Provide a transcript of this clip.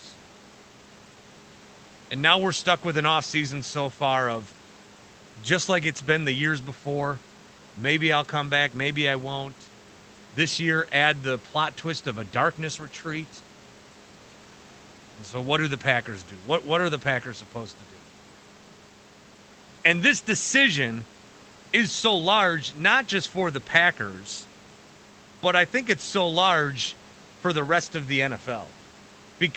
And now we're stuck with an offseason so far of just like it's been the years before. Maybe I'll come back, maybe I won't. This year, add the plot twist of a darkness retreat. And so, what do the Packers do? What, what are the Packers supposed to do? And this decision is so large, not just for the Packers, but I think it's so large for the rest of the NFL